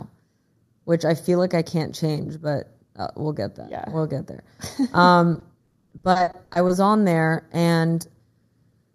which I feel like I can't change, but uh, we'll get there. Yeah. We'll get there. um, but I was on there and